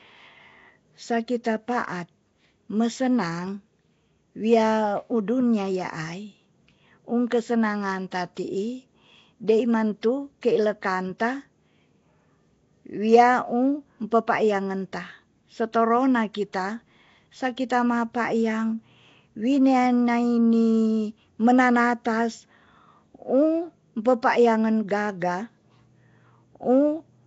Saki ta paat mesenang wia u dunia yaai un kesenangan ta ti'i dei mantu kek lekan ta wia um pepakyangenta. sa toro na kita sakita mapakyang wi nea an nai ni menanatas um pepakyangen gaga um